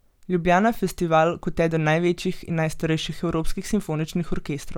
Ljubljana Festival kot eden največjih in najstarejših evropskih simfoničnih orkestrov.